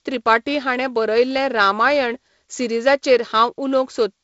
त्रिपाटी हाणें बरयल्लें रामायण सिरिजाचेर हांव उलोवंक सोदतां.